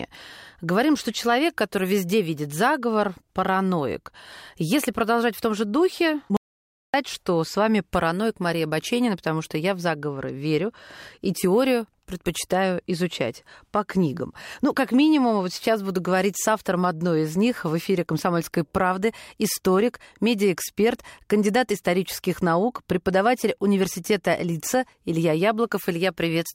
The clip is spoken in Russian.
Говорим, что человек, который везде видит заговор, параноик. Если продолжать в том же духе, можно сказать, что с вами параноик Мария Баченина, потому что я в заговоры верю и теорию предпочитаю изучать по книгам. Ну, как минимум, вот сейчас буду говорить с автором одной из них в эфире «Комсомольской правды», историк, медиаэксперт, кандидат исторических наук, преподаватель университета лица Илья Яблоков. Илья, приветствую